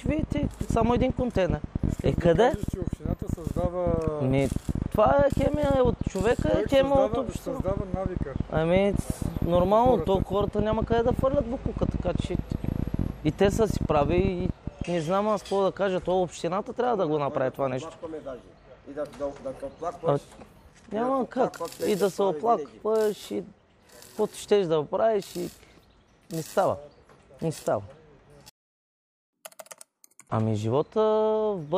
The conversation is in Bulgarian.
ще видите само един контейнер. Искаш е, да къде? кажеш, че общината създава... Ми, това е хемия е от човека, е хемия от общината. създава навика. Ами, нормално, хората. то хората няма къде да фърлят Бакука, така че и те са си прави и не знам аз какво да кажа. То общината трябва да го направи това нещо. И да, да, да оплакваш. Няма как. И да се оплакваш и каквото щеш да правиш и не става. Не става. Ами живота в